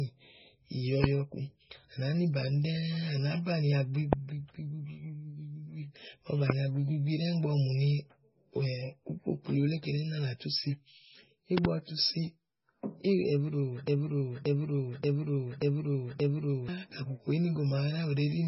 ìyɔyɔ ku à nàá ni bàni ɖɛ́ɛ́ à nàá banìià gbigbi gbi gbi gbi gbi, ígbɔ ɔwɔ bànià gbi gbi gbi ɖɛ́ɛ́ ígbɔ ɔwɔ mù ni wòó kpokplìi wulé keɖeŋu úni à nàtú si. ígbɔ ɔwɔ tu si ee gbù ɖó gápòpò ínìgo màaɖu yó ù ɖèe ɖi